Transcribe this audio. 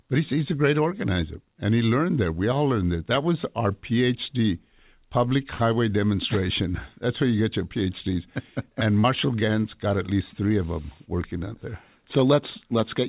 but he's, he's a great organizer, and he learned there. We all learned that. That was our PhD, public highway demonstration. That's where you get your PhDs. and Marshall Ganz got at least three of them working out there. So let's let's get